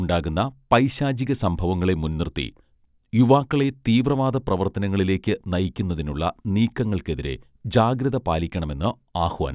ഉണ്ടാകുന്ന പൈശാചിക സംഭവങ്ങളെ മുൻനിർത്തി യുവാക്കളെ തീവ്രവാദ പ്രവർത്തനങ്ങളിലേക്ക് നയിക്കുന്നതിനുള്ള നീക്കങ്ങൾക്കെതിരെ ജാഗ്രത പാലിക്കണമെന്ന് ആഹ്വാനം